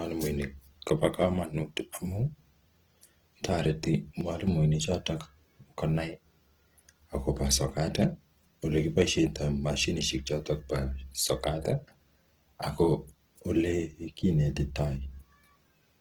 mwalimuinik kobo komonut amu, toreti mwalimuinik chotok konai akopo sokat, ole kiboisietoi mashinishek chitok po sokat, ako olle kinetitoi